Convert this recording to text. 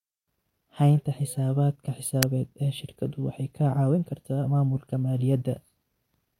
Haynta xisaabaadka xisaabeed ee shirkadu waxay ka caawisaa maamulka maaliyadda.